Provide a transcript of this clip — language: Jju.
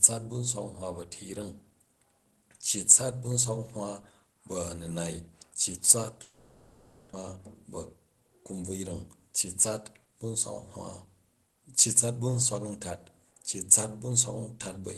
tsat bu nswak nhwa bu a̱tiyring, cyi tsat bu nswak nhwa bu a̱ninai, cyi tsat nhwa bu akumbvruyring, cyi tsat bu nswak nhwa, cyi tsat bu nswak ntat, cyi tsat bu nswak ntat bu